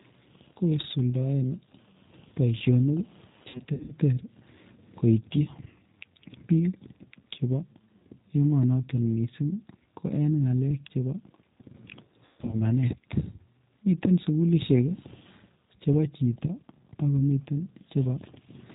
kosuldaen boisionik Che terter koityi chebo emonoto mising ko en ngalek chebo somanet miten sukulisiek Che chito ak komiten chebo